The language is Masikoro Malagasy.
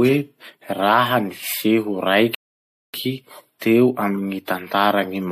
raha-niseho raiky teo amy gny tantaran'i